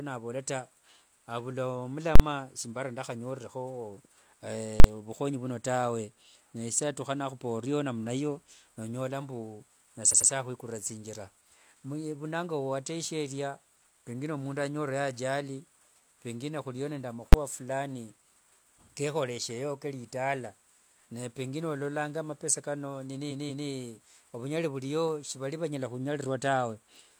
navola taa avula mulamwa simbara ndakhanyorerekho ovukhonyi vuno tawe nisa yatukha nakhupa orio namna iyo nonyola mbu nasaye akhwikurira thingira, nango wiwateshia eria pengine mundu anyorere ajali pengine khuriyo nde amakhuwa fulani, kekhoresheyo keritala nee pengine ololanga mapesa kano ovunyali vuriyo shivari vanyala khunyarirwa tawe,